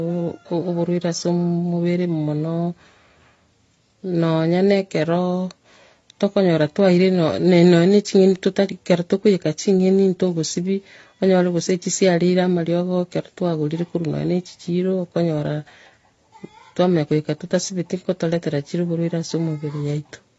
oo- o- oborwaire ase oom- moobere mono nonya ne ekeroo tokonyora twarire noo- ne- no one ching'eni totari- ekero tokoiyeka ching'eni, ntogosibia, onyore gose chisiareire amariogo ekero twagorire korwa no onye ne echi- chiro okonyora twamanya koiyeka totasibetie ngotoretera chire oborwaire ase omoboro yaito.